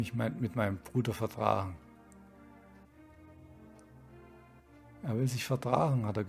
mich mit meinem Bruder vertragen. Er will sich vertragen, hat er